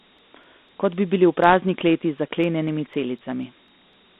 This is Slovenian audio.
Kot bi bili v prazni kleti z zaklenjenimi celicami.